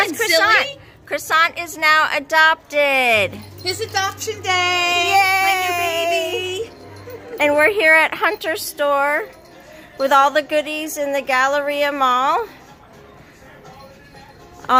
That's Croissant. Silly? Croissant is now adopted. His adoption day. Yay. And we're here at Hunter's store with all the goodies in the Galleria Mall all